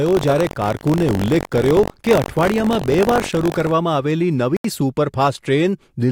થયો જ્યારે કારકુનએ ઉલ્લેખ કર્યો કે અઠવાડિયામાં બે વાર શરૂ કરવામાં આવેલી નવી સુપરફાસ્ટ ટ્રેન